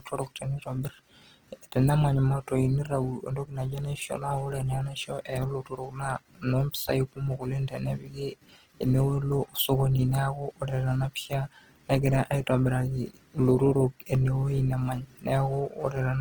ilotorok teneitobir, tenemany imatoi neitau entoki naji enaisho naa oore naa enaisho olotorok naa inompisai kumok oleng tenepiki teneulo osokoni niaku oore teena pisha kegirae aitobiraki ilotorok ewueji nemany. Niaku oore teena